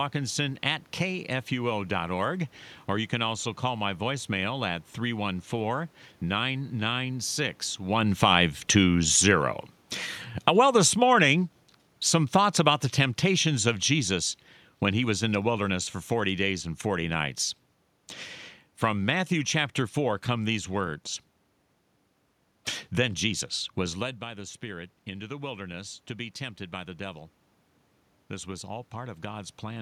at kfuo.org, or you can also call my voicemail at 314 996 1520. Uh, well, this morning, some thoughts about the temptations of Jesus when he was in the wilderness for 40 days and 40 nights. From Matthew chapter 4 come these words Then Jesus was led by the Spirit into the wilderness to be tempted by the devil. This was all part of God's plan